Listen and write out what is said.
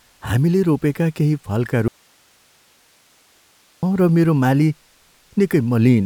हामीले रोपेका केही फलका म र मेरो माली निकै मलिन